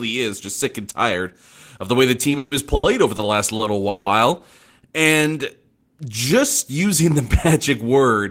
is just sick and tired of the way the team has played over the last little while. And just using the magic word